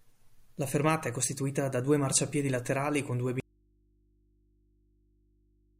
La fermata è costituita da due marciapiedi laterali con due